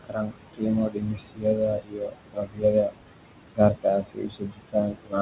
karaan qiimo dhimisyada iyo dalabyada gaarka ah si ay u soo jiitaan